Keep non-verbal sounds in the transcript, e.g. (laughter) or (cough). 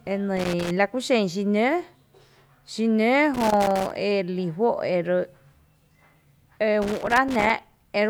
E nɇɇ la kúxen xi nǿǿ, xi nǿǿ jö erelí juó’ ere (hesitation) e úu’ ráa’ jná’, e